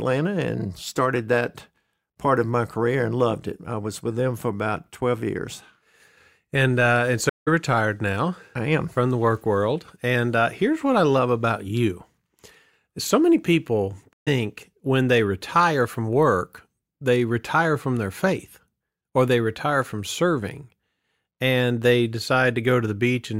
Atlanta and started that part of my career and loved it. I was with them for about 12 years. And, uh, and so retired now. I am. From the work world. And uh, here's what I love about you so many people think when they retire from work, they retire from their faith or they retire from serving and they decide to go to the beach